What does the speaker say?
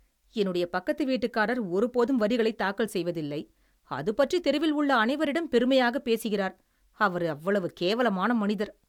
என்னுடைய பக்கத்து வீட்டுக்காரர் ஒருபோதும் வரிகளை தாக்கல் செய்வதில்லை. அதுபற்றித் தெருவில் உள்ள அனைவரிடம் பெருமையாக பேசுகிறார். அவர் அவ்வளவு கேவலமான மனிதர்.